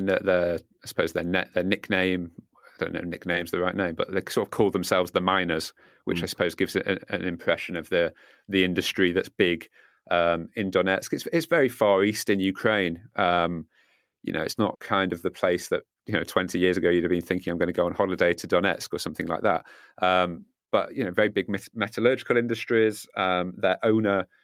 their I suppose their, net, their nickname, I don't know nickname's the right name, but they sort of call themselves the miners, which mm. I suppose gives an, an impression of the, the industry that's big um, in Donetsk. It's, it's very far east in Ukraine. Um, you know, it's not kind of the place that you know 20 years ago you'd have been thinking I'm going to go on holiday to Donetsk or something like that. Um, but you know, very big metallurgical industries. Um, their owner